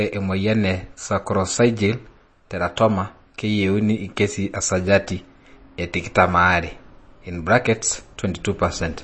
emoyian e sacroccygeal teratoma keyeuni ikesii esajati e tikitam are (22%)